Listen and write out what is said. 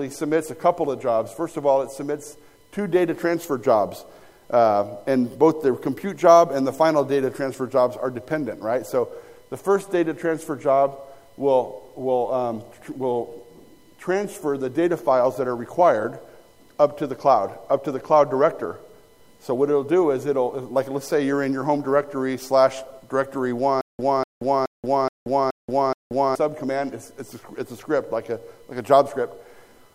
submits a couple of jobs. First of all, it submits two data transfer jobs. Uh, and both the compute job and the final data transfer jobs are dependent, right? So the first data transfer job will, will, um, tr will transfer the data files that are required up to the cloud, up to the cloud director. So what it'll do is it'll, like let's say you're in your home directory slash directory one, sub command. It's, it's, a, it's a script, like a, like a job script.